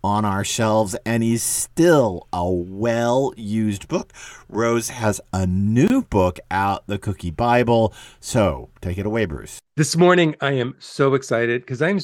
on our shelves and is still a well used book. Rose has a new book out, The Cookie Bible. So take it away, Bruce. This morning, I am so excited because I am